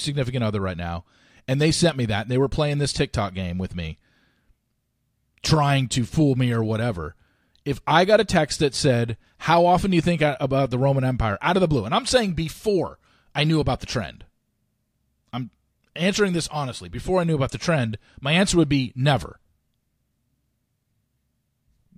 significant other right now and they sent me that and they were playing this TikTok game with me, trying to fool me or whatever, if I got a text that said, How often do you think about the Roman Empire out of the blue? And I'm saying before I knew about the trend. I'm answering this honestly. Before I knew about the trend, my answer would be never.